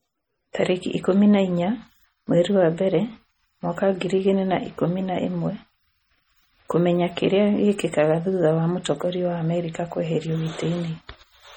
tarĩki ikũmi na inya mweri wa mbere mwaka wa ngiri igĩrĩ na ikũmi na ĩmweKũmenya kĩrĩa gĩkĩkaga thutha wa mũtongoria wa Amerika kũeherio gĩtĩ-inĩ